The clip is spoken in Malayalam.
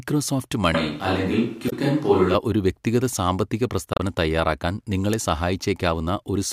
മൈക്രോസോഫ്‌റ്റ് മണി' അല്ലെങ്കിൽ 'ക്വിക്കൻ ' പോലുള്ള ഒരു വ്യക്തിഗത സാമ്പത്തിക പ്രസ്താവന തയ്യാറാക്കാൻ നിങ്ങളെ സഹായിച്ചേക്കാവുന്ന ഒരു